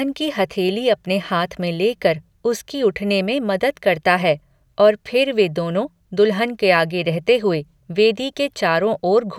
की हथेली अपने हाथ में लेकर उसकी उठने में मदद करता है और फिर वे दोनों, दुल्हन के आगे रहते हुए, वेदी के चारों ओर